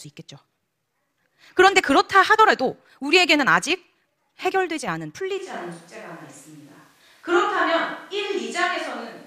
있겠죠. 그런데 그렇다 하더라도 우리에게는 아직 해결되지 않은, 풀리지 않은 숙제가 하나 있습니다. 그렇다면 1, 2장에서는